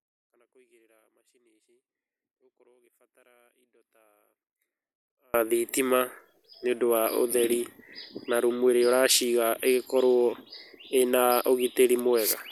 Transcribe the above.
thitima nĩ ũndũ wa ũtheri na rumu ĩrĩa ũraciga ĩkorũo ĩna ũgitĩri mwega.